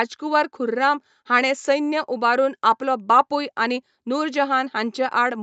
राजकुंवर खुर्राम हाणें सैन्य उबारून आपलो बापूय आनी नूरजहान हांचेआड